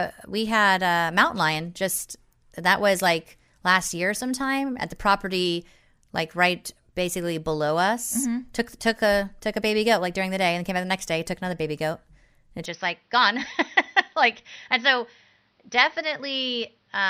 a we had a mountain lion just that was like last year sometime at the property like right basically below us mm-hmm. took took a took a baby goat like during the day and came back the next day took another baby goat and just like gone like and so definitely